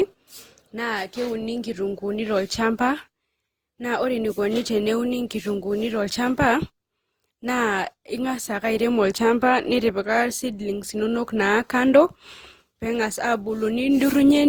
naaa keuni inkitunkuuni tolchamba naa ore eneikoni teneuni inkitunkuuni tolchamba naaa ing'as ake airem olchamba nitipika seedlings inonok kando peeng'as aaku nindurunyie